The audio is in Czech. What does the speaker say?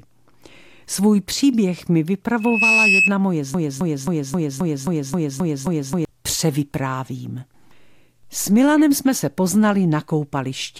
Svůj příběh mi vypravovala jedna moje převyprávím. S Milanem jsme se poznali na koupališti.